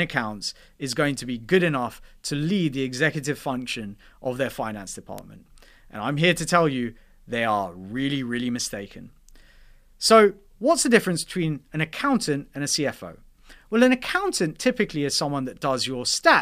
accounts is going to be good enough to lead the executive function of their finance department. And I'm here to tell you they are really, really mistaken. So, what's the difference between an accountant and a CFO? Well, an accountant typically is someone that does your stats,